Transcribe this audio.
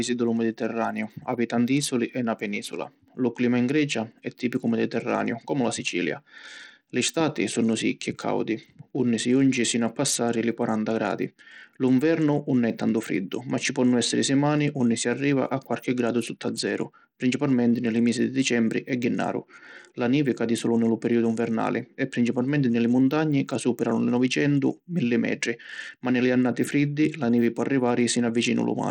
paisi di lu Mediterraneu, havi tanti isuli e na penisula. Lu clima in Grecia è tipicu mediterraneu, comu la Sicilia. Li stati sunnu sicchi e caudi unni si junci sinu a passari li quaranta gradi. Lu nvernu ‘un è tantu friddu ma ci ponnu essiri simani unni si arriva a quarchi gradu sutta zeru, principalmenti ni li misi di dicembri e jinnaru. La nivi cadi sulu ni lu periodu nvernali e principalmenti ni li muntagni ca superanu li novicentu - milli metri ma ni li annati friddi, la nivi pò arrivari sinu a vicinu lu mari.